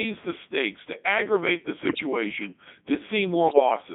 the stakes, to aggravate the situation, to see more losses.